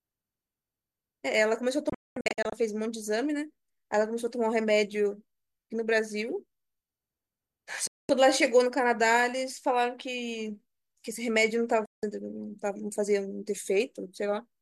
É, ela começou a tomar um remédio, ela fez um monte de exame, né? Aí Ela começou a tomar um remédio aqui no Brasil. Só quando ela chegou no Canadá, eles falaram que, que esse remédio não estava fazendo, não tava, não fazia muito efeito, sei lá.